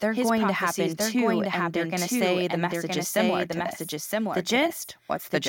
His prophecies, they're going to happen too, and they're going to say the message is similar to this. The